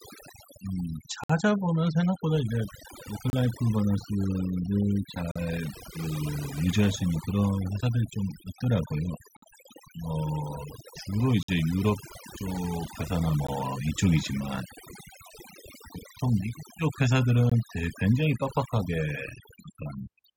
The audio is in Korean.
음. 찾아보면 생각보다 이제 워크라이프 밸런스를 잘 그 유지할 수 있는 그런 회사들이 좀 있더라고요. 뭐 주로 이제 유럽 쪽 회사나 뭐 이쪽이지만 보통 미국 쪽 회사들은 되게 굉장히 빡빡하게 약간